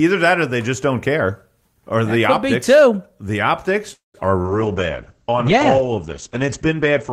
Either that, or they just don't care, or that the optics. too. The optics are real bad on yeah. all of this, and it's been bad for